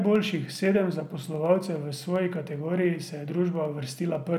najboljših sedem zaposlovalcev v svoji kategoriji se je družba uvrstila